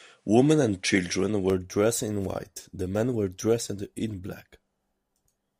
Women and children were dressed in white; the men were dressed in black.